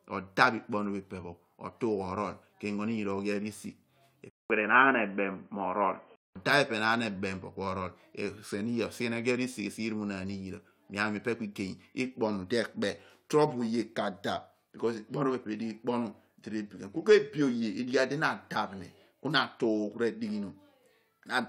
Odaph ikpo ohnu pho ipe pho, k'ingo ni iyaar oghiar isighi ipe ku edi enaan ebem mo orol, ku odaph ipe enaan ebem bo ku orol kesigheni oghirish iiruoonaan iyara ipepho ku ido ikpo ohnu di ekpe di oye k'adaph. Ipe ikpo ohnu di oye re/bi ghan ku k/ebi oye edighi iyaar odi na adaph ku na atuugh r'adigbinom